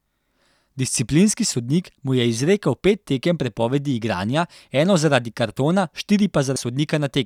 Disciplinski sodnik mu je izrekel pet tekem prepovedi igranja, eno zaradi kartona, štiri pa zaradi sodnika na